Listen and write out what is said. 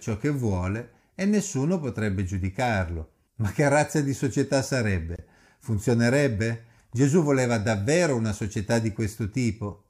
ciò che vuole e nessuno potrebbe giudicarlo. Ma che razza di società sarebbe? Funzionerebbe? Gesù voleva davvero una società di questo tipo?